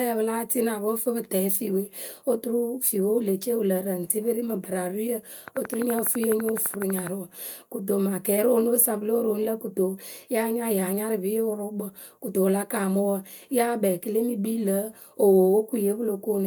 ǝyǝ pǝ láa tɩna pǝ ŋ fɨ pɨ tɛɛ fewe oturu fewe wǝ le ce wǝ lǝ rǝŋ tɩpɩrɩ mǝ ŋpǝraaruyǝ oturu nyǝ fɨ yǝwe nyo furu nyarʊ. Kɨto mǝŋ akɛɛroonupǝ sa pǝ lóo roonu lǝ kɨto wǝ́ yáa nya ŋyǝ anyarɨpiye wǝrʊʊkpǝ. Kɨto wǝ la kaamǝ wɔ yah kpɛɛ kɨ le mɨ kpii lǝ̌ owowokuye pǝ lo koonu